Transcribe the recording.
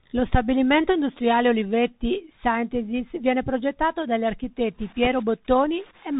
Lo Stabilimento industriale Olivetti Synthesis viene progettato dagli architetti Piero Bottoni e